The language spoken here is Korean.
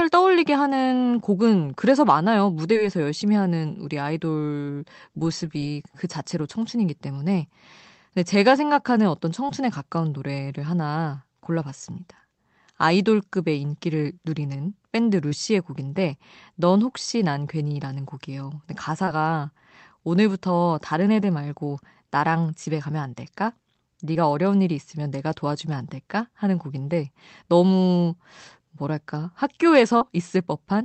떠올리게 하는 곡은 그래서 많아요. 무대 위에서 열심히 하는 우리 아이돌 모습이 그 자체로 청춘이기 때문에. 근데 제가 생각하는 어떤 청춘에 가까운 노래를 하나 골라봤습니다. 아이돌급의 인기를 누리는 밴드 루시의 곡인데, 넌 혹시 난 괜히라는 곡이에요. 근데 가사가 오늘부터 다른 애들 말고 나랑 집에 가면 안 될까? 네가 어려운 일이 있으면 내가 도와주면 안 될까 하는 곡인데 너무 뭐랄까 학교에서 있을 법한